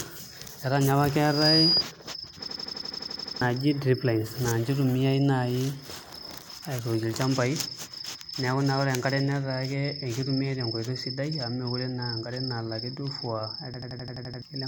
etaa enye apa keetai naji drip line naa inche itumiai naai aitookie ilchambai neeku ore enkare netaa kitumia te nkoitoi sidai amu meekure naa enkare nalo ake fuaaa etaa